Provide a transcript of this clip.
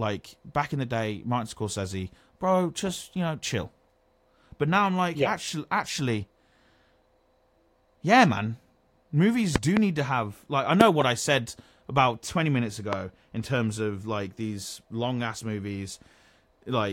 like back in the day, Martin Scorsese, bro, just you know chill. But now I'm like, yeah. actually, actually, yeah, man, movies do need to have like I know what I said about 20 minutes ago in terms of like these long ass movies like